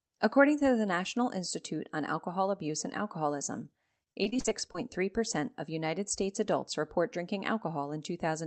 According to the National Institute on Alcohol Abuse and Alcoholism, 86.3% of United States adults report drinking alcohol in